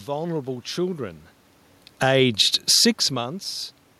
vulnerable children aged six months